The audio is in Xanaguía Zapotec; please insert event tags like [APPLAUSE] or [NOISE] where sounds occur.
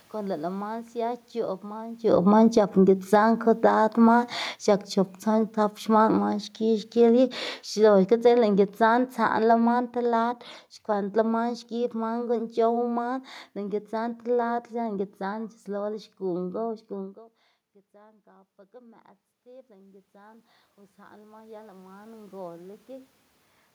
konga lëꞌ man sia c̲h̲oꞌb c̲h̲oꞌb man c̲h̲ap ngid zan kwidad man c̲h̲ak chop tson tap xman lëꞌ man xki xkila gik xloxga dzekna lëꞌ ngid zan tsaꞌnla man ti lad xkwendla man xgib man guꞌn c̲h̲ow man lëꞌ ngid zan ti ladla sia lëꞌ ngid zan c̲h̲uslola xgu ngow, xgu ngow ngid zak gapaga mëꞌd stib, lëꞌ ngid zan uzaꞌnla man ya lëꞌ man ngol‑la gik. [NOISE]